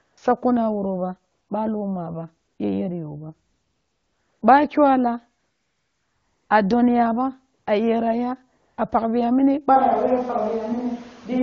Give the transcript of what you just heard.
sakkun a wuro ba, balo ma bay a yerbo b aba kyoa laa a don y aba a yerra ya, a pagh biya mini, bay a woyi a pakh biya mini, ni